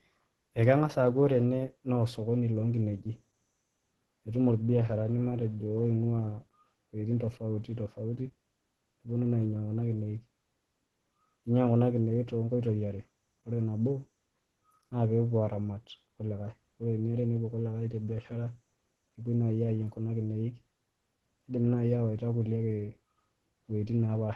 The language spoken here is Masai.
Ekengas aaku wore ene naa osokoni loonkinejik. Ketumo ilbiasharani matejo oingua iwejitin tofauti tofauti. Neponu naa ainyiangu kuna kinejik. Inyiangu kuna kinejik toonkoitoi are, wore nabo, naa pee epuo aaramat kulikai. Wore eniare nepuo irkulikae te biashara, nepoi naai aayieng kuna kinejik. Iindim naai aawaita kulie naapaasha